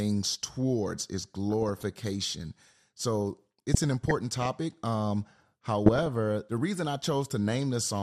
things towards is glorification. So it's an important topic. Um, however, the reason I chose to name this